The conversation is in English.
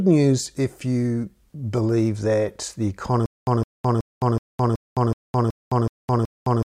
news if you believe that the economy find